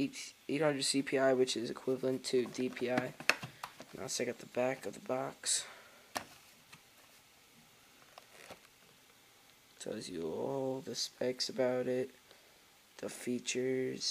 It's 800 CPI, which is equivalent to DPI. Now let's check out the back of the box. Tells you all the specs about it the features,